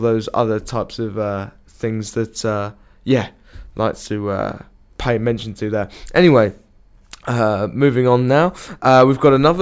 those other types of things that yeah, like to uh, pay mention to there. Anyway. Uh, moving on now, uh, we've got another